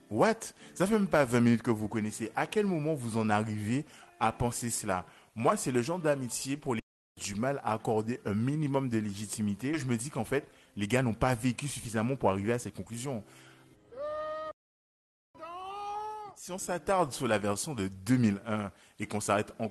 What Ça fait même pas 20 minutes que vous connaissez. À quel moment vous en arrivez à penser cela Moi, c'est le genre d'amitié pour du mal à accorder un minimum de légitimité je me dis qu'en fait, les gars n'ont pas vécu suffisamment pour arriver à cette conclusion. Si on s'attarde sur la version de 2001 et qu'on s'arrête